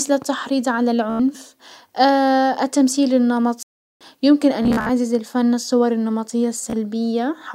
مسل التحريض على العنف، التمسيل النمطي يمكن ان يعزز الفن الصور النمطية السلبية